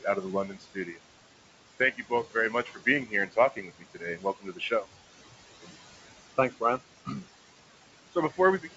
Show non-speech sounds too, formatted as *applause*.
out of the London studio. Thank you both very much for being here and talking with me today, and welcome to the show. Thanks. Thanks, Brian. *clears throat* so, before we